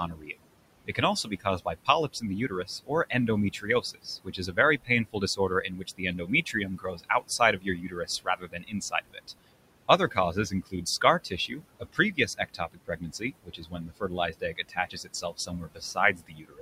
gonorrhea. It can also be caused by polyps in the uterus or endometriosis, which is a very painful disorder in which the endometrium grows outside of your uterus rather than inside of it. Other causes include scar tissue, a previous ectopic pregnancy, which is when the fertilized egg attaches itself somewhere besides the uterus,